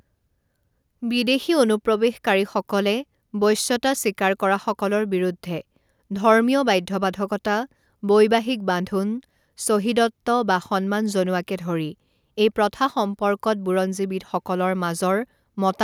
বিদেশী অনুপ্ৰৱেশকাৰীসকলে বশ্যতা স্বীকাৰ কৰাসকলৰ বিৰুদ্ধে ধৰ্মীয় বাধ্যবাধকতা, বৈবাহিক বান্ধোন, চহিদত্ব বা সন্মান জনোৱাকে ধৰি এই প্ৰথা সম্পৰ্কত বুৰঞ্জীবিদসকলৰ মাজৰ